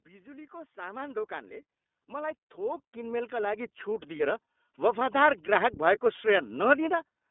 बिजुलीको समान दोकानले मलाई थोक किनमेलका लागि छुट दिएर वफादार ग्राहक भएको श्रेय नदिँदा